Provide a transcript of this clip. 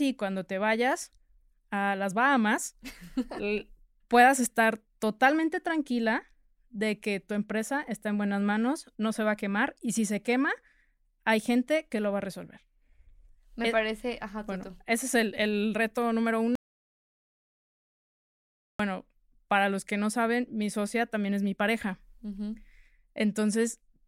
cuando te vayas a las Bahamas puedas estar totalmente tranquila de que tu empresa está en buenas manos, no se va a quemar y si se quema, hay gente que lo va a resolver. Me e parece, ajá, bueno, ese es el, reto número uno. bueno, para los que no saben, mi socia también es mi pareja. Entonces,